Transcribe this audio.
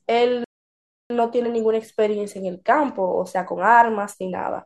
él no tiene ninguna experiencia en el campo, o sea, con armas ni nada.